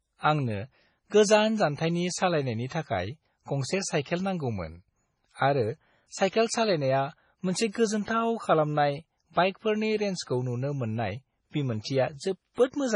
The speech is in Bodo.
आंनो गोजान जानथायनि सालायनायनि थाखाय गंसे साइकेल नांगौमोन आरो साइकेल सालायनाया मोनसे गोजोनथाव खालामनाय बाइकफोरनि रेन्जखौ नुनो मोननाय बिमोनथिया जोबोद